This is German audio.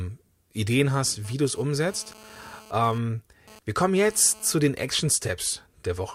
Ideen hast, wie du es umsetzt. Ähm, wir kommen jetzt zu den Action Steps der Woche.